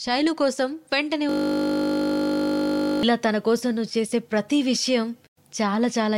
శైలు కోసం వెంటనే ఇలా తన కోసం నువ్వు చేసే ప్రతి విషయం చాలా చాలా